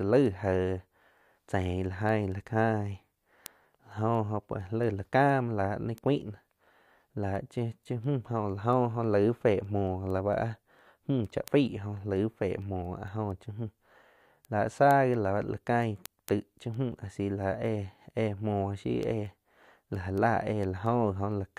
leig jeh chein la jai la jai la jo oh pues laig la ca muo la ni cuaig la chi mju jo la jo oh laig fé muoh la ba ah mu cha fai lai fe muo áh jo ch amu la sa gi la ba cain taig cha mju a si la éh-éh muoh shiu éh la ja ál éh lai la jo ih jo